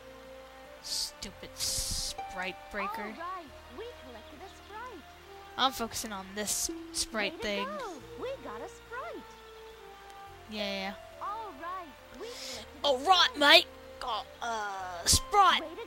Stupid sprite breaker. I'm focusing on this sprite thing. We got a sprite. Yeah. All right, mate. Got a sprite.